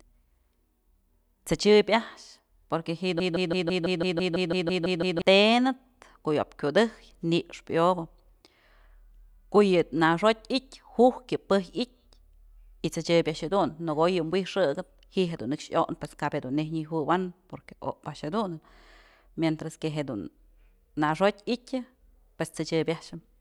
t'sëchyëb a'ax porque ji'i dun myajtënëp ko'o yob kyutëj nyxpë yobë ku'u yë naxjotyë i'ityë jujkyë y t'sëchÿëbë a'ax jedun në ko'o yë wijxëkëp ji'i jedun nëkx yoknë pues kabyë dun nejyë nyëjuëjanë porque ob a'ax jedunën mientra que jedun na'ax jotyë i'ityë pues t'sëdyëbë a'axën.